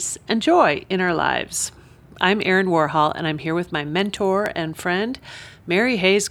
and joy in our lives. I'm Erin Warhol, and I'm here with my mentor and friend, Mary Hayes